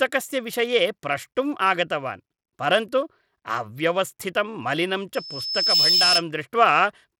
पुस्तकस्य विषये प्रष्टुम् आगतवान्, परन्तु अव्यवस्थितं मलिनं च पुस्तकभण्डारं दृष्ट्वा